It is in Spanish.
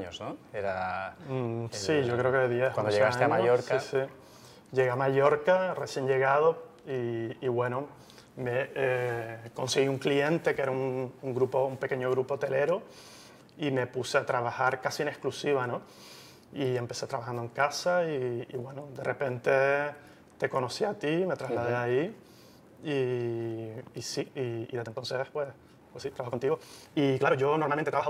años, ¿no? Era, mm, sí, yo creo que de 10. Cuando llegaste a Mallorca. sí. Llegué a Mallorca, recién llegado, y, bueno, me, eh, conseguí un cliente que era un, grupo, un pequeño grupo hotelero y me puse a trabajar casi en exclusiva, ¿no? Y empecé trabajando en casa y, bueno, de repente te conocí a ti, me trasladé ahí y, y sí, y, desde entonces pues, pues sí, trabajo contigo. Y claro, yo normalmente he trabajado